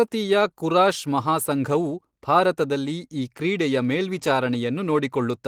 ಭಾರತೀಯ ಕುರಾಶ್ ಮಹಾಸಂಘವು ಭಾರತದಲ್ಲಿ ಈ ಕ್ರೀಡೆಯ ಮೇಲ್ವಿಚಾರಣೆಯನ್ನು ನೋಡಿಕೊಳ್ಳುತ್ತದೆ.